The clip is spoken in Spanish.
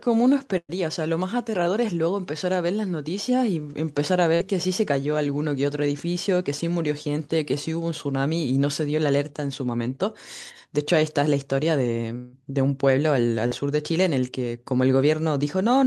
como uno esperaría. O sea, lo más aterrador es luego empezar a ver las noticias y empezar a ver que sí se cayó alguno que otro edificio, que sí murió gente, que sí hubo un tsunami y no se dio la alerta en su momento. De hecho, ahí está la historia de, de un pueblo al, al sur de Chile en el que, como el gobierno dijo, no,